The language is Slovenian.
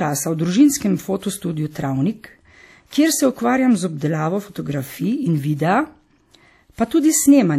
časa v družinskem fotostudiu Travnik, kjer se ukvarjam z obdelavo fotografij in videa, pa tudi s snemanjem